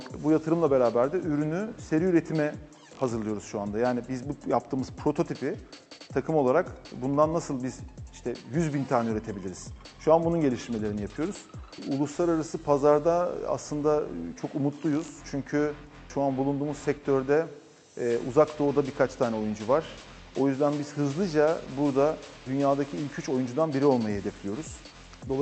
Bu yatırımla beraber de ürünü seri üretime hazırlıyoruz şu anda. Yani biz bu yaptığımız prototipi takım olarak bundan nasıl biz işte 100 bin tane üretebiliriz. Şu an bunun geliştirmelerini yapıyoruz. Uluslararası pazarda aslında çok umutluyuz. Çünkü şu an bulunduğumuz sektörde e, uzak doğuda birkaç tane oyuncu var. O yüzden biz hızlıca burada dünyadaki ilk 3 oyuncudan biri olmayı hedefliyoruz.